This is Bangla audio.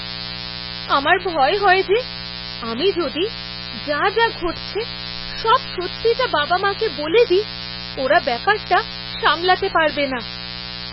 আমার ভয় হয় যে আমি যদি যা যা ঘটছে সব সত্যিটা বাবা মাকে বলে দিই, ওরা ব্যাপারটা সামলাতে পারবে না।